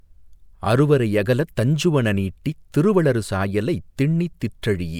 அருவரை யகலத் தஞ்சுவன ணீட்டித் திருவளர் சாயலைத் திண்ணிதிற் றழீஇ